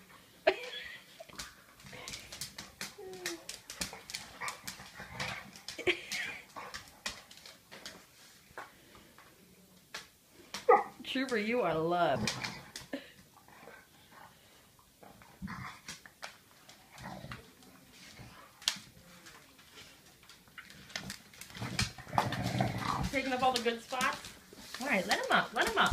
Trooper, you are loved. Taking up all the good spots. All right, let him up, let him up.